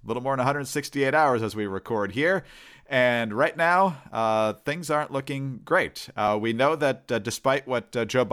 a little more than 168 hours as we record here. And right now, uh, things aren't looking great. Uh, we know that uh, despite what uh, Joe